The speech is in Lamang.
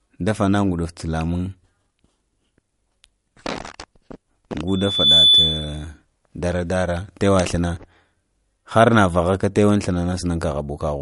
dafana gudufu to lamun go da faɗata dara dara təwə tayə thlano har havaka təwa tana na ha gh aɓukoho